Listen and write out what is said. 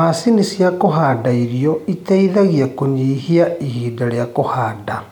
Macini ya kũhanda irio ĩteĩthagĩa kũnyihia ĩhĩnda ria kuhanda